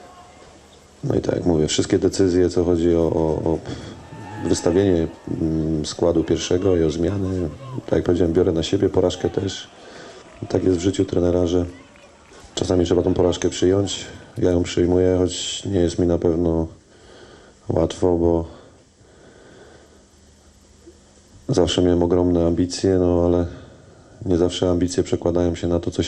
No i tak jak mówię, wszystkie decyzje, co chodzi o, o, o wystawienie mm, składu pierwszego i o zmiany, tak jak powiedziałem, biorę na siebie porażkę też. Tak jest w życiu trenera, że Czasami trzeba tą porażkę przyjąć. Ja ją przyjmuję, choć nie jest mi na pewno łatwo, bo zawsze miałem ogromne ambicje, no ale nie zawsze ambicje przekładają się na to, co